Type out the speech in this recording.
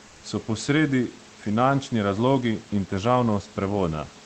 So posredi finančni razlogi in težavnost prevoda?